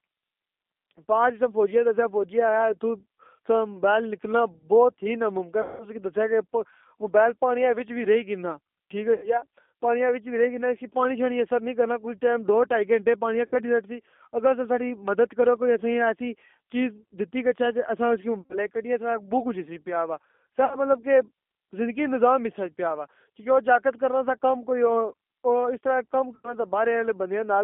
پار جِس ٹیم فوجی کی دسیا فوجی اخیا اتھوں تُساں نا موبائل نکلنا بہت ہی ناممکن اُسکی دسیا کہ موبائل پانیا وِچ وی ري کنّا ٹھیک ہوئی پانیا وِچ وی رہی کنّا اسکی پانی شانی اثر نی کرنا کچھ ٹیم دو ڈھائی گھنٹے پانی کڈی شڈسی۔ اگر تُساں ساڈی مدد کرو کوئی اساں کی ایسی چیز دیتی گچھا کہ اساں اسکی موبائلا کی کاڈی اچھنا بوں کچھ حسی پییا وا۔ سمجھلو مطلب کہ زندگی نہ نظام اِسے اچ پییا وا۔ کیونکہ او جاکت کرنا سہ کام کوئی او او اس طرح کام سہ باہر آلے بندیاں نال